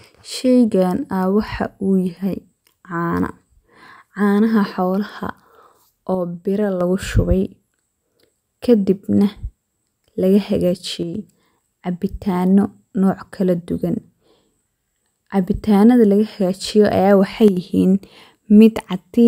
Sheygan aa waxa uu yahay caano, caanaha xolaha oo biro lugushubay kadibna lagahagajiyey cabitano nocya kaladuwan. Cabitanada lagahajiyey aya wexey yihin mid cadiin